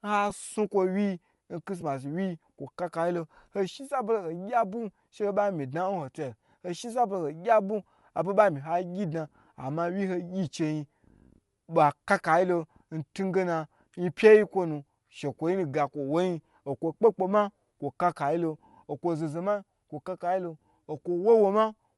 ha sni kwo yi in ha sni kwo ho bagye kwo ka ka yi lo, oshni sabalo hoi gyi abu she ho ba mi dna in hotel, oshni sa ba lo ho gyi be she ho ba myi ha gyi dna, ama wyi yi ho gye cheyin ba ka ka yi lo nlu ge nu yin pye kwo nu shekwo nu ga inwo yin yi, okwo kpe kpe ma kwo ka ka yi lo, okwo zozo ma kwo kaka yi lo, okwo wowo ma